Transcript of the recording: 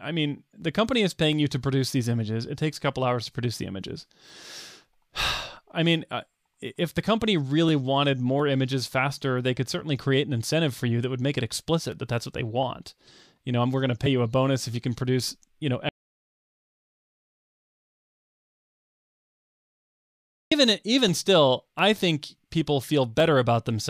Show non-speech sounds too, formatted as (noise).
I, mean, the company is paying you to produce these images. It takes a couple hours to produce the images. (sighs) I mean, uh, if the company really wanted more images faster, they could certainly create an incentive for you that would make it explicit that that's what they want. You know, we're going to pay you a bonus if you can produce, you know, X Even even still, I think people feel better about